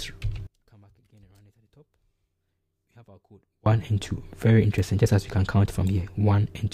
come back again and run it at the top we have our code 1 and 2 very interesting just as you can count from here 1 and